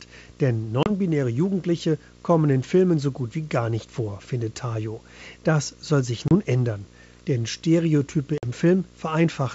denn non-binäre Jugendliche kommen in Filmen so gut wie gar nicht vor, findet Tayo. Das soll sich nun ändern, denn Stereotype im Film vereinfachen